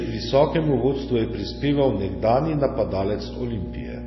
k visokemu vodstvu je prispeval nekdanji napadalec Olimpije.